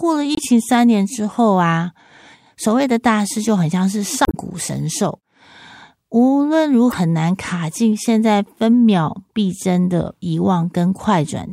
过了疫情三年之后啊，所谓的大师就很像是上古神兽。无论如很难卡进现在分秒必争的遗忘跟快转